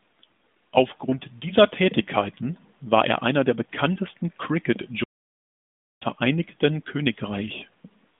Aufgrund dieser Tätigkeiten war er einer der bekanntesten Cricket-Journalisten Vereinigten Königreich.